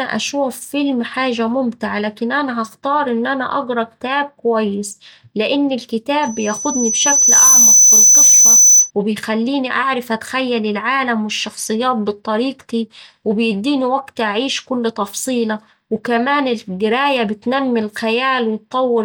أشوف فيلم حاجة ممتعة، لكن أنا هختار إن أنا أقرا كتاب كويس لإن الكتاب بياخدني بشكل أعمق في القصة وبيخليني أعرف أتخيل العالم والشخصيات بطريقتي وبيديني وقتي أعيش كل تفصيلة وكمان ال القراية بتنمي الخيال وتطور